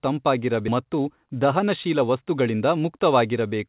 ತಂಪಾಗಿರಬೇಕು ಮತ್ತು ದಹನಶೀಲ ವಸ್ತುಗಳಿಂದ ಮುಕ್ತವಾಗಿರಬೇಕು.